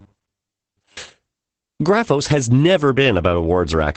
Graphos has never been about awards or